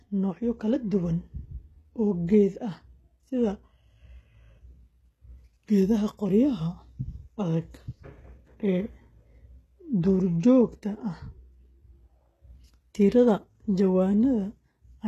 noocyo kala duwan oo geed ah sida geedaha qoryaha adag ee duurjoogta ah. Tirada jawaanada